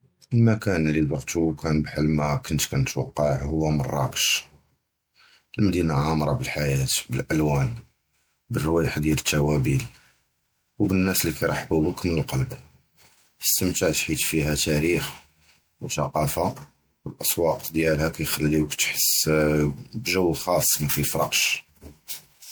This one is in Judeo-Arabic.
הַמְּקָאן לִי זַרְתּוּ וְקַאנְ בְחַל מَا קִנְת קִנְתְוַקַע הוּו מַרַאקְש הַמַּדִינַה עַאמְרָה בַחַיַאת בַּלְאָלְוַאנ בַּרְוַואִיח דִיַּל הַטּוּאַבֵּל וּבַנְנָאס לִי קִיְרַחְבּוּ בִיק מִן הַלְקַלְב, אִסְתִמְתַעְת בְחִית פִיהָ תַארִיח וְתַקַאפָה וְהַאָסְוַאק דִיַּלְהָא קִיְחַלִיוּק תַחֵס בְגּ'וּ חַאס מַקִיְפְרַקְש.